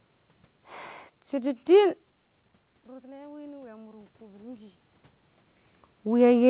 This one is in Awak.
Shɪdɔ dɪɪn a dʊrtɪmɛ wɪ nɪ wa mʊrɪn kubinin shɪ kɪ wɪ a